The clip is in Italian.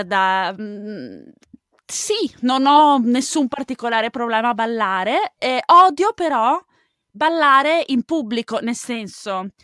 guarda, mm, sì, non ho nessun particolare problema a ballare, eh, odio però ballare in pubblico, nel senso,